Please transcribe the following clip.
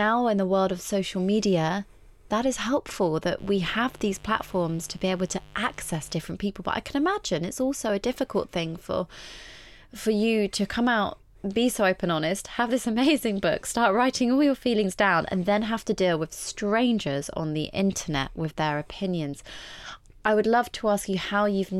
now in the world of social media, that is helpful that we have these platforms to be able to access different people. But I can imagine it's also a difficult thing for for you to come out be so open honest, have this amazing book, start writing all your feelings down, and then have to deal with strangers on the internet with their opinions. I would love to ask you how you've